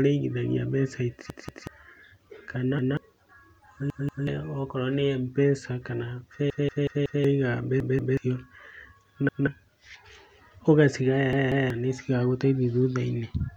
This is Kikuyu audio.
ũrĩigithagia mbeca icio, kana ũhingũre okorwo nĩ Mpesa kana bengi kũrĩa ũrĩigaga mbeca icio, na ũgacigayania na nĩcigagũteithia thutha-inĩ.